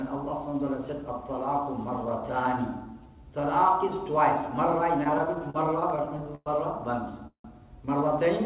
Allah SWT said, At-talaqu marratani. Talaq is twice. Marra in Arabic, marra, but means marra, once. Marrataini,